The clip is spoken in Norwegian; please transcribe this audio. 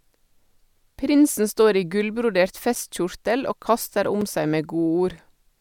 Prinsen står i gullbrodert festkjortel og kaster om seg med godord.